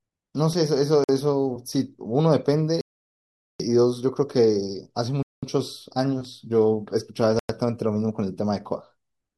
no sé, eso, eso, eso, sí, uno depende y dos, yo creo que hace muchos años yo escuchaba exactamente lo mismo con el tema de Coag,